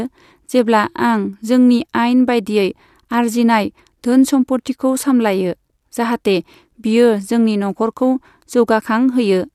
जेब्ला आं जोंनि आइन बायदियै आरजिनाय धोन समफथिखौ सामलायो, जाहाते बियो जोंनि नखरखौ जौगाखां होयो